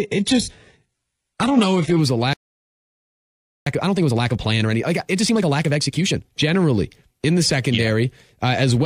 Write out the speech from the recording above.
it, it just. I don't know if it was a lack. Of, I don't think it was a lack of plan or any. Like it just seemed like a lack of execution generally in the secondary, yeah. uh, as